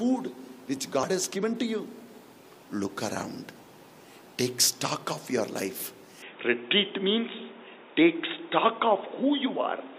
food which God has given to you? Look around. Take stock of your life. Retreat means take stock of who you are